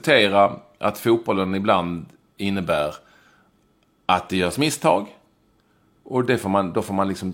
acceptera att fotbollen ibland innebär att det görs misstag? Och det får man, då får man liksom